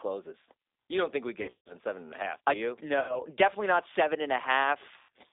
closes? You don't think we get seven, seven and a half, do I, you? No, definitely not seven and a half.